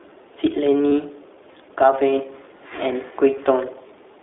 Citlali Gaven and Quinton